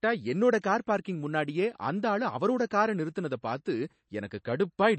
என்னோட car parking முன்னாடியே அந்த ஆளு அவரோட கார நிறுத்தினத பார்த்து எனக்கு கடுப்பாயிடுச்சு.